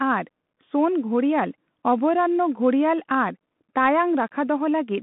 ᱟᱨ ᱥᱳᱱᱼᱜᱷᱚᱲᱤᱭᱟᱞ ᱚᱵᱷᱚᱭᱟᱨᱚᱱᱱᱚ ᱜᱷᱚᱲᱤᱭᱟᱞ ᱟᱨ ᱛᱟᱭᱟᱝ ᱨᱟᱠᱷᱟᱫᱚᱦᱚ ᱞᱟᱹᱜᱤᱫ